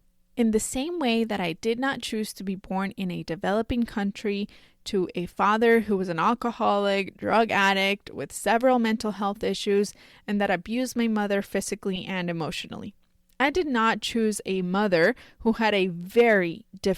In the same way that I did not choose to be born in a developing country to a father who was an alcoholic, drug addict with several mental health issues, and that abused my mother physically and emotionally. I did not choose a mother who had a very